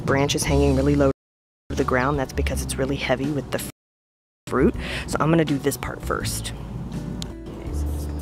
branch is hanging really low to the ground. That's because it's really heavy with the fruit. So I'm gonna do this part first.